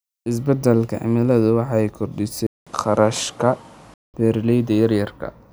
Isbeddelka cimiladu waxay kordhisay kharashka beeralayda yar yar.